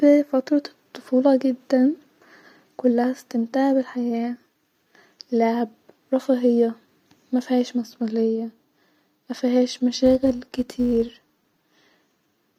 فتره الطفوله جدا-كلها استمتاع بالحياه-لعب-رفاهيه-مفيهاش مسؤليه-مفيهاش مشاغل كتير-فا